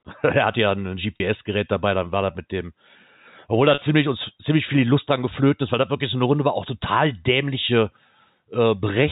er hat ja ein GPS-Gerät dabei, dann war das mit dem, obwohl da ziemlich uns ziemlich viel die Lust angeflöten ist, weil das wirklich so eine Runde war, auch total dämliche äh,